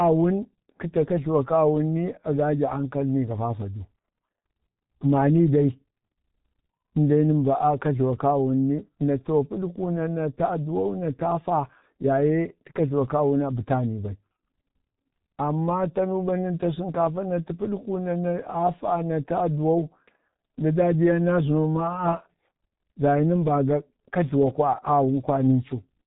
awun, kəta kajluwak-kawun ni, a gaja ankal ni va vadu, gəma nii dai, in jai nəm ka kajluwak-kawun ni, a gaja ankal ni va vadu, gama nii dai, in dai nəm ba kajluwak-kawun ni-na too paɗku, na tə a fa, na ti aduwau ya je kajluwak-kawun a bətani ɓai. amma tanu ɓa nati sankafa, na tə pədku, nata afa na ti aduwa na zəno ma a'a zayi əm baga kajluwa kwaya kajluwaŋ awun ɓa nən cu.